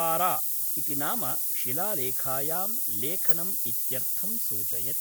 इति नाम शिलालेखायां लेखनम् इत्यर्थं सूचयति।